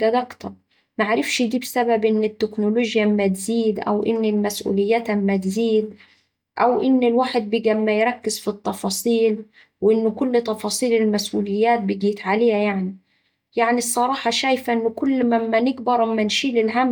أكتر، معرفش ده بسبب إن التكنولوجيا أما تزيد أو إن المسؤوليات أما تزيد أو إن الواحد بقي أما يركز في التفاصيل وإن كل تفاصيل المسؤوليات بقيت عليه يعني. يعني الصراحة شايفة إن كل ما أما نكبر أما نشيل هم